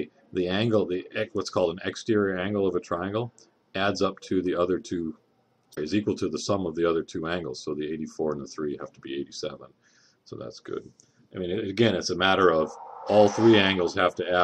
the angle, the what's called an exterior angle of a triangle adds up to the other two, is equal to the sum of the other two angles so the 84 and the 3 have to be 87 so that's good. I mean again it's a matter of all three angles have to add